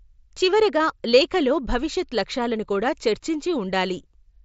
చివరగా, లేఖలో భవిష్యత్ లక్ష్యాలను కూడా చర్చించి ఉండాలి.